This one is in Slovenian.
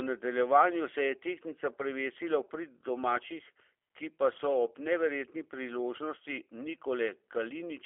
nadaljevanju se je tehtnica prevesila v prid domačih, ki pa so ob neverjetni priložnosti Nikole Kalinića